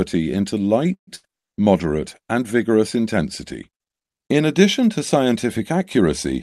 into light, moderate, and vigorous intensity. In addition to scientific accuracy,